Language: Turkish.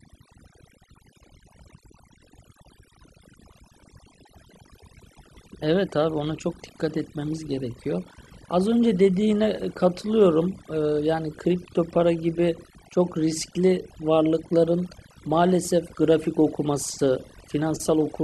Evet abi ona çok dikkat etmemiz gerekiyor. Az önce dediğine e, katılıyorum. Ee, yani kripto para gibi çok riskli varlıkların maalesef grafik okuması, finansal